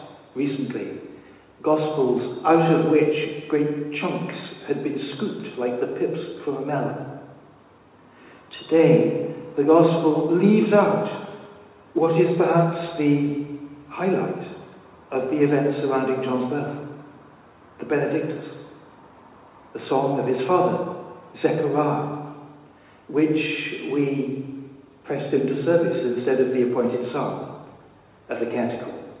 recently Gospels out of which great chunks had been scooped like the pips from a melon. Today, the Gospel leaves out what is perhaps the highlight of the events surrounding John's birth, the Benedictus, the song of his father, Zechariah, which we pressed into service instead of the appointed psalm as a canticle.